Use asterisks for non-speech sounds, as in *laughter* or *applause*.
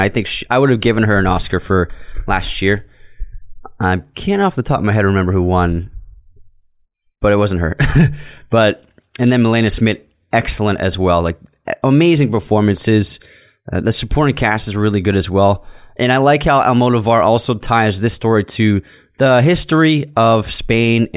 I think she, I would have given her an Oscar for last year. I can't off the top of my head remember who won, but it wasn't her. *laughs* but and then Milena Smith, excellent as well. Like amazing performances. Uh, the supporting cast is really good as well. And I like how Almodovar also ties this story to the history of Spain, and